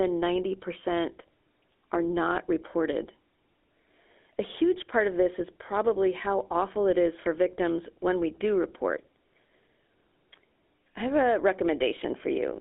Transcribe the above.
than 90% are not reported. A huge part of this is probably how awful it is for victims when we do report. I have a recommendation for you.